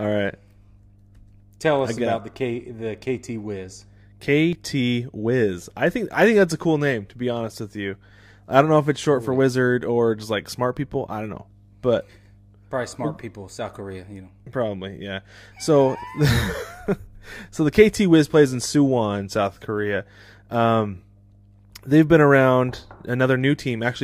All right. Tell us about the K the KT Wiz. KT Wiz. I think I think that's a cool name. To be honest with you, I don't know if it's short for wizard or just like smart people. I don't know, but probably smart mm. people, South Korea. You know, probably yeah. So, so the KT Wiz plays in Suwon, South Korea. Um, they've been around another new team, actually